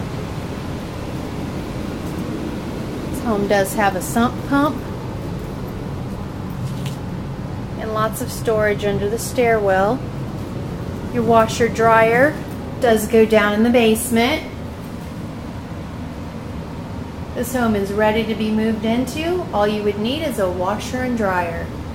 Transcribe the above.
This home does have a sump pump lots of storage under the stairwell. Your washer dryer does go down in the basement. This home is ready to be moved into. All you would need is a washer and dryer.